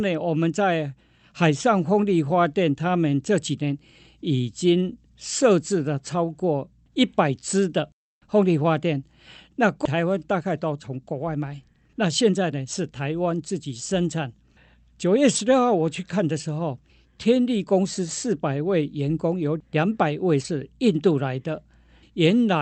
呢？我们在海上风力发电，他们这几年已经设置了超过一百支的风力发电。那过台湾大概都从国外买，那现在呢是台湾自己生产。九月十六号我去看的时候。天地公司四百位员工，有两百位是印度来的。原来